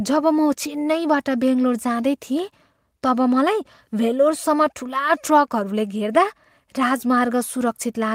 जब म चेन्नइबाट बङ्गलोर जाँदै थिएँ, तब मलाई वेल्लोरसम्म ठुला ट्रकहरूले घेर्दा राजमार्ग सुरक्षित